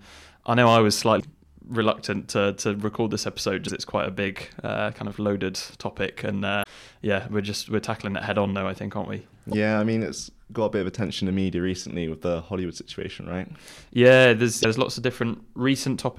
I know I was slightly reluctant to, to record this episode it's quite a big uh, kind of loaded topic and uh, yeah we're just we're tackling it head on though i think aren't we yeah i mean it's got a bit of attention in the media recently with the Hollywood situation, right? Yeah, there's there's lots of different recent topics